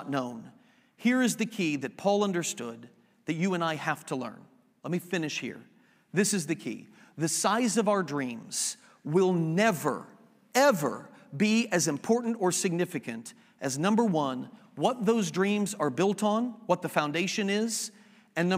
known. Here is the key that Paul understood that you and I have to learn. Let me finish here. This is the key. The size of our dreams will never, ever be as important or significant as number one, what those dreams are built on, what the foundation is, and